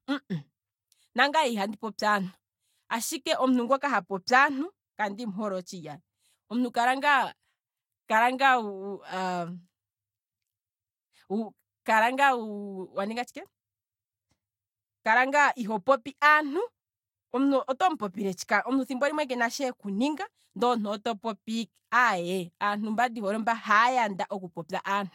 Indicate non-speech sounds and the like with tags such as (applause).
nangaye ihandi popi aantu, ashike omuntu ngoka ha popi aantu akandimu hole otshili aye, omuntu kala ngaa, kala ngaa (hesitation) waninga tshike, kala ngaa iho popi aantu, omuntu otomu popile tshike ano, omuntu thimbo limwe kena shi eku ninga ndele oto pipi ike, aaye, aantu mba ndihole omba haya yanda oku popya aantu.